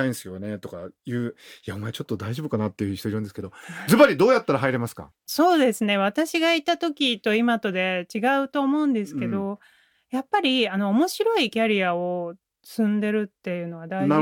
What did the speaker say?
いんですよねとかいういやお前ちょっと大丈夫かなっていう人いるんですけどズバリどうやったら入れますかそうですね私がいた時と今とで違うと思うんですけど、うん、やっぱりあの面白いキャリアを積んでるっていうのは大事